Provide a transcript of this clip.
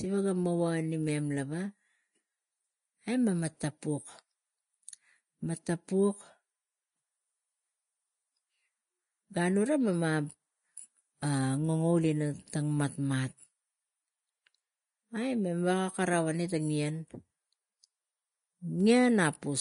siva mova anamem lava emena tapuk, mema tapuk gan uva mena ngangaul ina ta matmat eh mani weka karau pana tang ngien, ngien apus